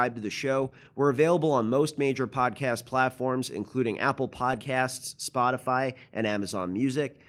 to the show. We're available on most major podcast platforms, including Apple Podcasts, Spotify, and Amazon Music.